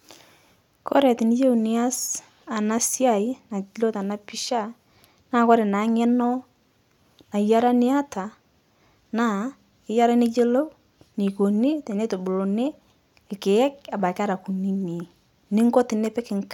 Kore tiniyeu nias ana siai nailio tana pisha, naa kore naa ng'eno nayiare niata naa iyare niyolou neikoni tenetubuluni lkeek abaki era kuninii, ninko tinipik